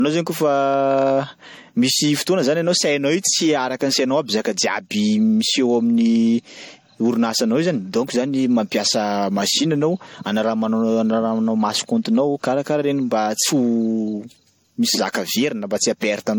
anao zany kaofa misy fotoana zany anao sainao io tsy araky ny sainao aby zaka jiaby miseho ao amin'ny orinasanao io zany donko zany mampiasa machine anao anaramanao anarahanao maso kaontinao karakaraha reny mba tsy ho misy zaka very na mba tsy haha-perte